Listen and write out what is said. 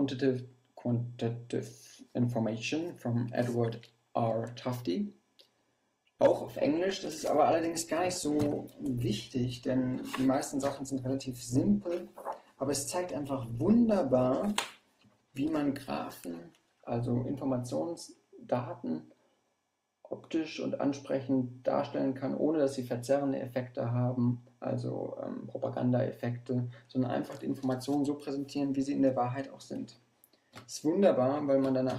Quantitative, Quantitative Information von Edward R. Tufte. Auch auf Englisch, das ist aber allerdings gar nicht so wichtig, denn die meisten Sachen sind relativ simpel, aber es zeigt einfach wunderbar, wie man Graphen, also Informationsdaten, optisch und ansprechend darstellen kann, ohne dass sie verzerrende Effekte haben, also ähm, Propaganda-Effekte, sondern einfach die Informationen so präsentieren, wie sie in der Wahrheit auch sind ist wunderbar, weil man danach